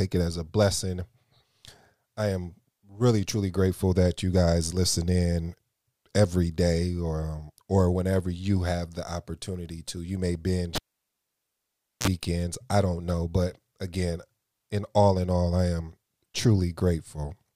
take it as a blessing. I am really truly grateful that you guys listen in every day or um, or whenever you have the opportunity to. You may binge weekends. I don't know, but again, in all in all, I am truly grateful.